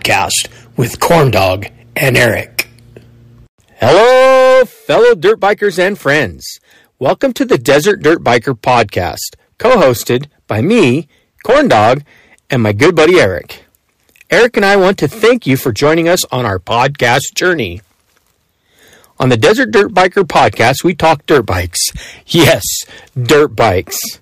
Podcast with Corndog and Eric. Hello, fellow dirt bikers and friends. Welcome to the Desert Dirt Biker Podcast, co hosted by me, Corndog, and my good buddy Eric. Eric and I want to thank you for joining us on our podcast journey. On the Desert Dirt Biker Podcast, we talk dirt bikes. Yes, dirt bikes.